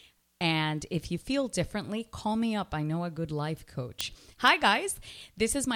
And if you feel differently, call me up. I know a good life coach. Hi, guys. This is my